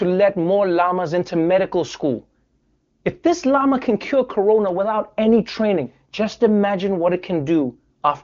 to let more llamas into medical school. If this llama can cure corona without any training, just imagine what it can do after